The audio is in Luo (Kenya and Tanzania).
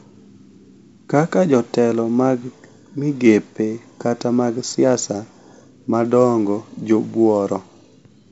Kaka jotelo mag migepe kata mag siasa madongo jobuoro.